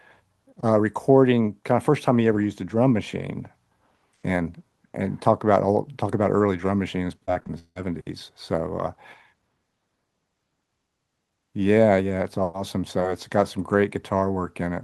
uh, recording kind of first time he ever used a drum machine, and and talk about all talk about early drum machines back in the 70s. So uh, yeah, yeah, it's awesome. So it's got some great guitar work in it.